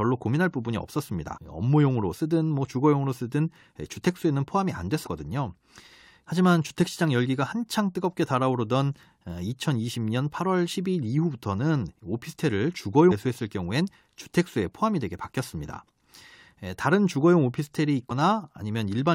별로 고민할 부분이 없었습니다. 예, 업무용으로 쓰든 뭐 주거용으로 쓰든 주택수에는 포함이 안 됐었거든요. 하지만 주택시장 열기가 한창 뜨겁게 달아오르던 2020년 8월 12일 이후부터는 오피스텔을 주거용으로 매수했을 경우엔 주택수에 포함이 되게 바뀌었습니다. 예, 다른 주거용 오피스텔이 있거나 아니면 일반